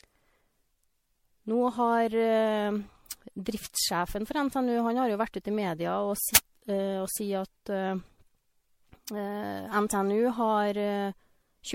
Nå har driftssjefen for NTNU, han har jo vært ut i media og si og sier at NTNU har